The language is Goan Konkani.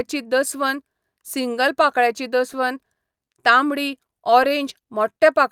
दसवन, सिंगल पाकळ्याची दसवन, तांबडी, ऑरेंज मोट्ठे